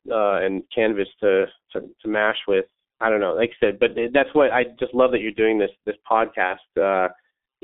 uh, and canvas to, to, to mash with. I don't know, like I said, but that's what I just love that you're doing this, this podcast. Uh,